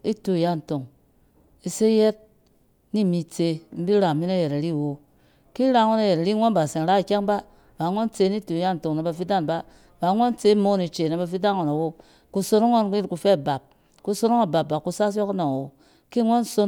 nit u ya ntong ise yɛɛt ni mi tse in bi ramin ayɛt ari wo. Ki ra’ngↄn ayɛt ari ngↄn bat sin ra ikyɛng ba, ba ngↄn tse nitu ya ntong ba bafidan ba, ba ngↄn tse moon ice na ba fidang ngↄn awo, kusonong ngↄn kuyet ku fɛ bap. Kusonong abap ba ku sas yↄkↄnↄng awo. Ki ngↄn sonong,